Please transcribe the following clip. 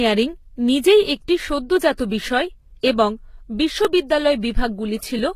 নিজেই একটি সদ্যোজাত বিষয় এবং বিশ্ববিদ্যালয় বিভাগগুলি ছিল